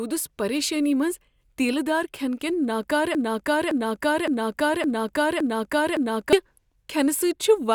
روٗدس پریشٲنی منز تیٖلہ دار كھین كین ناكارٕ یہ كھٮ۪نہٕ سٕتۍ چھ